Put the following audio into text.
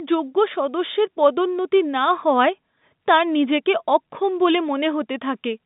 যোগ্য সদস্যের পদোন্নতি না হওয়ায় তাঁর নিজেকে অক্ষম বলে মনে হতে থাকে।